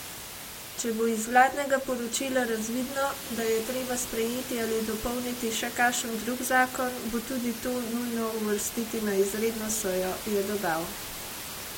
Če bo iz vladnega poročila razvidno, da je treba sprejeti ali dopolniti še kakšen drug zakon, bo tudi to nujno uvrstiti na izredno sejo, je dodal.